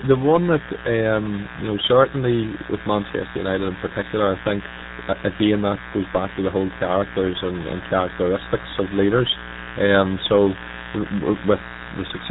the one that um, you know certainly with Manchester United in particular, I think again that goes back to the whole characters and, and characteristics of leaders. Um, so w- with the